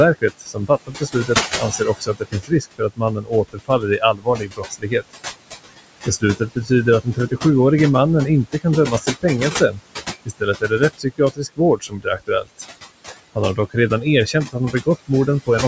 som fattat beslutet, anser också att det finns risk för att mannen återfaller i allvarlig brottslighet. Beslutet betyder att den 37-årige mannen inte kan dömas till fängelse. Istället är det rättspsykiatrisk vård som blir aktuellt. Han har dock redan erkänt att han begått morden på en